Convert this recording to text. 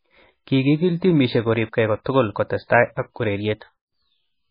Kikikiil timishek koripkee kotukul kotesetai ak ureryeet